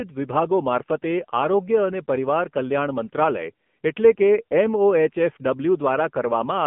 વિભાગો મારફતે આરોગ્ય અને પરિવાર કલ્યાણ મંત્રાલય એટલે કે એમઓએચએફડબલ્યુ દ્વારા કરવામાં